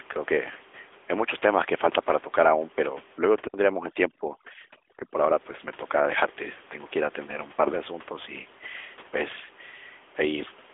creo que hay muchos temas que falta para tocar aún, pero luego tendremos el tiempo que por ahora pues me toca dejarte, tengo que ir a atender un par de asuntos y pues ahí